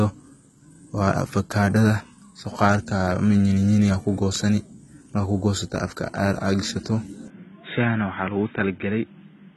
waa avakaadhada, sukhaarka ama nyirinyiri yaa ku goosani. Markaa ad ku goosato afka aayer ad gashato. Shahana waxaa loogu tala galay